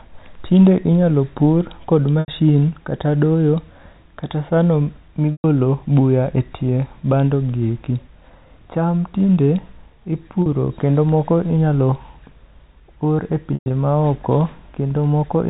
Tinde inyalo pur kod machine kata doyo kata sano migolo buya e tie bando gi eki. Cham tinde ipuro kendo moko inyalo pur e pinje ma oko kendo moko